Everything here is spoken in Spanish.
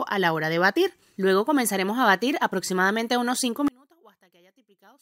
a la hora de batir. Luego comenzaremos a batir aproximadamente unos 5 minutos o hasta que haya triplicado